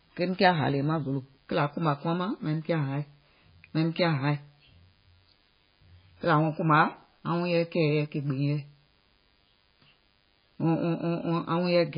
keim kià hàlèè maŋ gòlò kìlà kùmà kuaŋ màŋ maim kiȧ haì, maim kià haì, kìlà wɔŋ kumȧa aŋ wuŋ yɛi kɛ̀ɛ̀ yɛi ke gbèìŋ yɛi, ɔŋ ɔŋ ɔŋ aŋ wuŋ yɛi